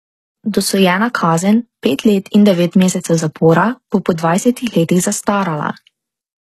Dosojena kazen, pet let in devet mesecev zapora, bo po dvajsetih letih zastarala.